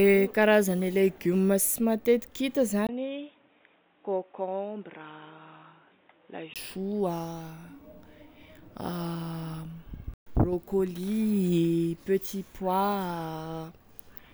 E karazany e legioma sy matetiky hita zany, kôkômbra, laisoa, brocoli, petit pois,